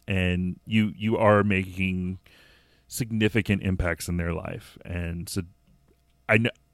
and you you are making significant impacts in their life. And so, I know